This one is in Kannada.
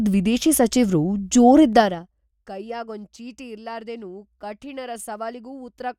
ವಿದೇಶಿ ಸಚಿವ್ರು ಜೋರ್‌ ಇದ್ದಾರ, ಕೈಯಾಗ್‌ ಒಂದ್‌ ಚೀಟಿ ಇರ್ಲಾರ್ದೆನು ಕಠಿಣಿರ ಸವಾಲಿಗೂ ಉತ್ರಾ